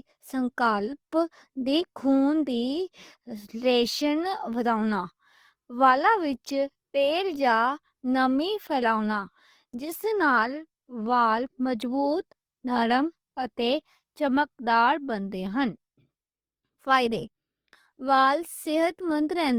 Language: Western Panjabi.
سیلز دے خون دی سرکولیشن ودھاؤنا۔ والاں وِچ تیل یا نمی پھیلاؤنا۔ جس نال وال مضبوط، اتے چمکدار بن دے ہن۔ فائدے، وال صحت مند رہن